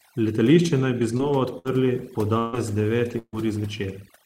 Letališče naj bi znova odprli po danes deveti uri zvečer.